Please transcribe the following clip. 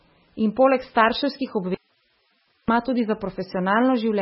In poleg starševskih ima tudi za profesionalno